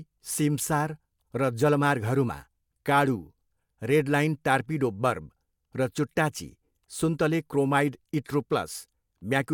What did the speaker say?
सिमसार र जलमार्गहरूमा, काडू, रेड लाइन टारपिडो बर्ब र चुट्टाची, सुन्तले क्रोमाइड इट्रोप्लस